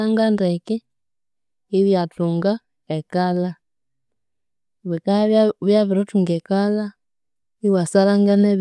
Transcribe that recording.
ndeke, ibyathunga e colour, bikabya byabi byabirithunga e colour, iwasaranga